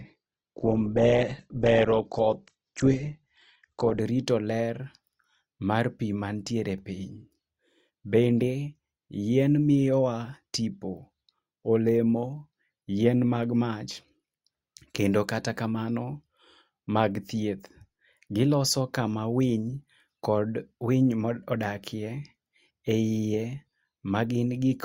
kuom ber bero koth chwe kod rito ler mar pi mantiere piny. .Bende yien miyowa tipo, olemo, yien mag mach kendo kata kamano mag thieth. Giloso kama winy kod winy modakie eiye magin gik